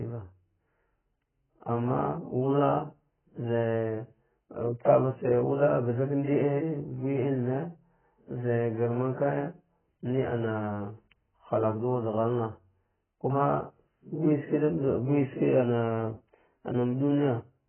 llimina, amma wulah ze tsam tsa wula gajakndizeh guwai llime ze gh gumarkai ne ana halag ɗu wuid ghalna kuma guishinki ɗe guishiki ana anam vuniyane